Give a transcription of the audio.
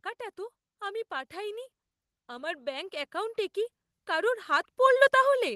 টাকাটা তো আমি পাঠাইনি। আমার ব্যাঙ্ক অ্যাকাউন্টে কি কারুর হাত পড়ল তাহলে?